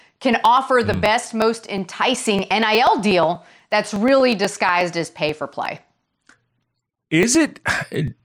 can offer the mm. best, most enticing NIL deal that's really disguised as pay for play. Is it?